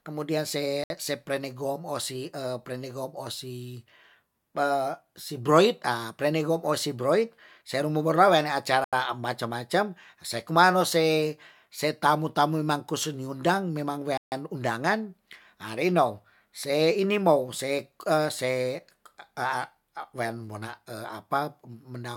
kemudian se se prene gomu si prene gomu si broit, prene go' osibroi, se ru mubura weane acara macam macam, se kuma no se se tamu tamu mangkuse ni undang memang weane undangan, re nou se ini mou se- se- se wean wona apa menahului